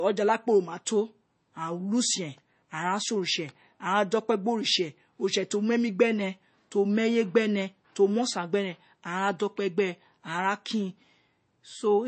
ojijala-kporo mato aghan hoi usen aghan sen oritse aghan da okpẹ gbe oritse, oritse ti o mu emi gbẹ rẹ, ti o mu eyé gbẹ ne, ti o mu osan gbẹnẹ aghan wa da okpie gbéè awa kin so